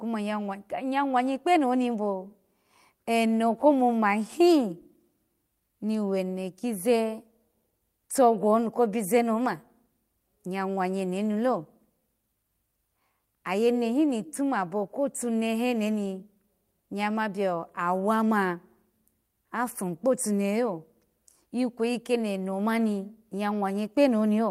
iya mwanyi kpeno nimo eno ko momahi ni weno kizi togwo ni kobize ni oma iya mwanyi eno ni lo ayenehe nitamabo kotunehe eno mi iya ma biyo awama afu kpotommehe so ikweyi koni eno mani iya mwanyi kpeno ni yo